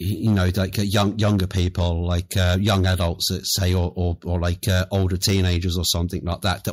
you know, like uh, young younger people, like uh, young adults, that say, or or, or like uh, older teenagers or something like that, that